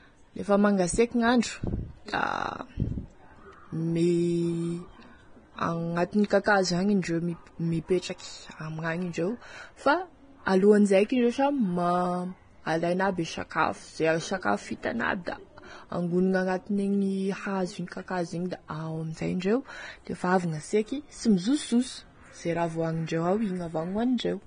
lafa mangaseky gn'andro da mi agnatine kakazo agny indreo mipetraky amign'agny indreo fa alohan'izay ma- alainy aby e sakafo izay sakafo hitany aby da indesiny agnatine kakazo igny da ao amin'izay indreo lefa avy gn'aseky sy mizosozoso ze raha voangondreo ao igny avao hoanindreo.